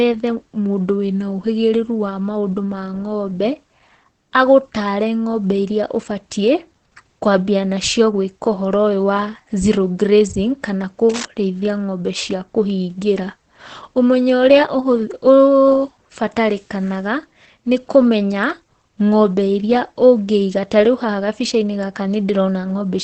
wethe mũndũ wĩna ũhĩgĩriru wa maũndũ ma ng'ombe agũtare ng'ombe iria ũbatiĩ kwambia nacio gwĩka ũhoro ũyũ wa zero grazing kana kũrĩithia ng'ombe cia kũhingĩra. Ũmenyo ũrĩa ũbatarĩkanaga nĩ kũmenya ng'ombe iria ũngĩiga, tarĩu kabica-inĩ gaka nĩndĩrona ng'ombe